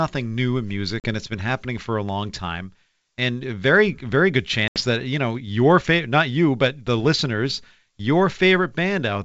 nothing new in music, and it's been happening for a long time. And very very good chance that you know your favorite, not you, but the listeners your favorite band out